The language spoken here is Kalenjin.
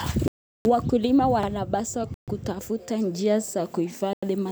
Wakulima wanapaswa kutafuta njia za kuhifadhi